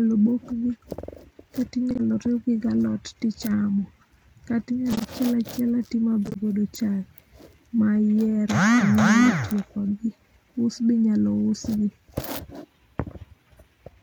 bok gi kata inyalo riu gi gi alot tichamo, kata inyalo chiel achiel to imadho godo chai ma ihero us be inyalo us gi.